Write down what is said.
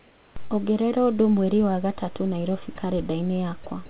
ongerera ũndũ mweri wa gatatũ Nairobi karenda-inĩ yakwa